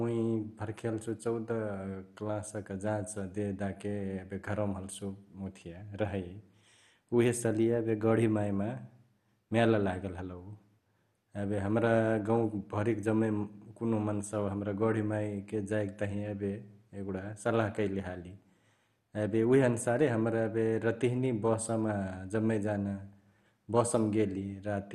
मुइ भरखे हल्सु चौध क्लासक जांच देदाके एबे घरवामा हल्सु ओथिया रहई उहे सलिया एबे गढैमाइमा म्याला लागल हलौ । एबे हमरा गौंवाभरिक जम्मै कुन्हु मन्सावा हमरा गढिमाइके जाइक तहिया एबे एगुडा सल्लाह कैले हाली । एबे उहे अनुसारे हमरा एबे रतिहिनै बसमा जम्मे जना बसमा गेली राति,